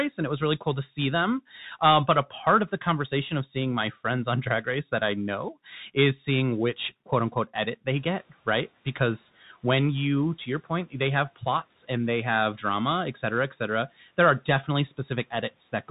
race and it was really cool to see them um, but a part of the conversation of seeing my friends on drag race that i know is seeing which quote unquote edit they get right because when you to your point they have plots and they have drama et cetera et cetera there are definitely specific edits that